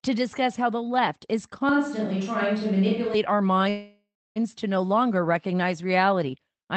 to discuss how the left is constantly trying to manipulate our minds to no longer recognize reality.